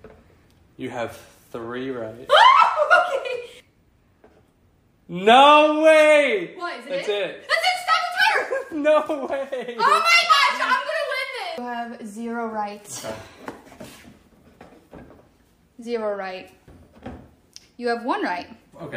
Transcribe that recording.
You have three right. okay. No way! What, is it That's it? it? That's it! Stop the timer! no way! Oh my have zero right. Okay. Zero right. You have one right. Okay.